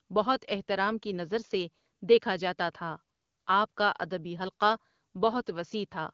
بہت احترام کی نظر سے دیکھا جاتا تھا آپ کا ادبی حلقہ بہت وسیع تھا